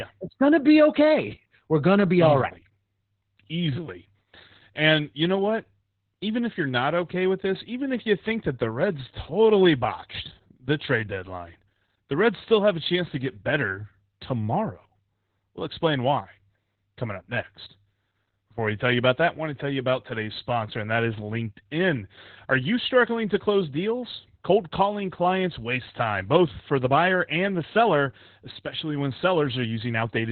it's going to be okay. We're going to be Easily. all right. Easily. And you know what? Even if you're not okay with this, even if you think that the Reds totally botched the trade deadline, the Reds still have a chance to get better tomorrow. We'll explain why coming up next. Before we tell you about that, I want to tell you about today's sponsor, and that is LinkedIn. Are you struggling to close deals? Cold calling clients waste time, both for the buyer and the seller, especially when sellers are using outdated